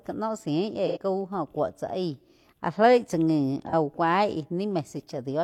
ka noh cien éh cau jóh cuo tsá aig áh loig tsá ngi áh úh cuaig ni mesa cha dio